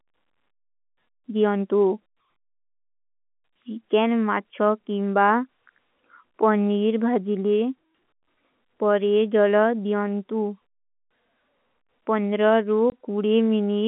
ଦିନ୍ତୂ ଚିକନ ମାଚ୍ଛୋ କୀମବା ପନୀର ଭାଜିଲେ ପରେ ଜଲ ଦିନ୍ତୂ ପନ୍ଦ୍ର ରୋ କୁଡେ ମିନିତ